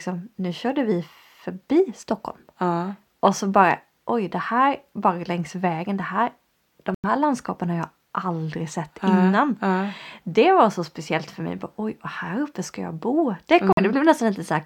liksom, nu körde vi förbi Stockholm. Uh. Och så bara, oj det här, bara längs vägen, det här, de här landskapen har jag aldrig sett innan. Det var så speciellt för mig. Bara, oj, och här uppe ska jag bo. Det, kommer, mm. det blev nästan lite så här